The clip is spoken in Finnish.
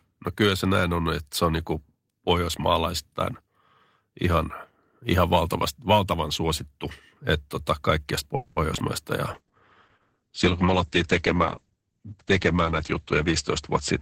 No kyllä se näin on, että se on niinku pohjoismaalaistaan ihan, ihan valtavan suosittu, että tota kaikkiasta pohjoismaista. Ja silloin kun me aloittiin tekemään, tekemään näitä juttuja 15 vuotta